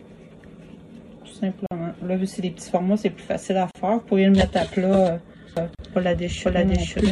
Tout simplement. Là, vu que c'est des petits formats, c'est plus facile à faire. Vous pourriez le mettre à plat euh, la déchirer non plus,